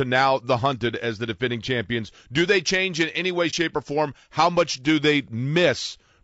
now the hunted as the defending champions. Do they change in any way, shape, or form? How much do they miss